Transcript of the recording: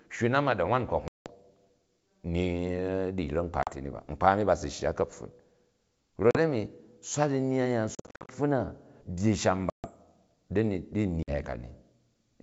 hywu na ma da nwan u kan nidiyrek nkpa ti ni ba, nkpa ani ba si shya kaofun. Rot-a̱ni swat nnyai a, swat kapfun na byyi shan da̱ru di nnyyai ka ni.